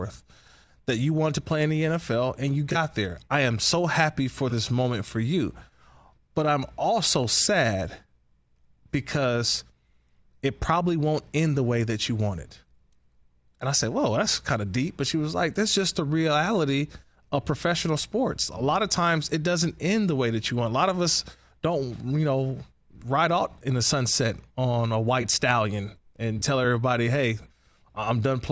that you wanted to play in the NFL and you got there. I am so happy for this moment for you. But I'm also sad because it probably won't end the way that you want it. And I said, Whoa, that's kind of deep. But she was like, That's just the reality of professional sports. A lot of times it doesn't end the way that you want. A lot of us don't, you know, ride out in the sunset on a white stallion and tell everybody, Hey, I'm done